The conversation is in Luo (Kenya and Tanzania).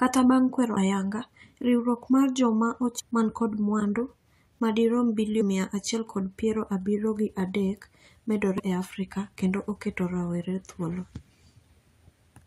Kata bang kwero ayanga ,riwruok mar jomaochiwore man kod mwandu madirom bilion mia achiel kod piero abiriyo gi adek medore e Afrika kendo oketo rowere thuolo.